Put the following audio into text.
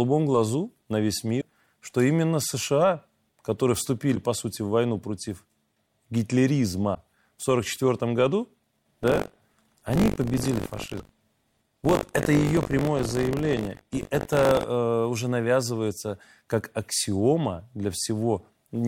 голубом глазу, на весь мир, что именно США которые вступили, по сути, в войну против гитлеризма в 1944 году, да, они победили фашизм. Вот это ее прямое заявление. И это э, уже навязывается как аксиома для всего, не,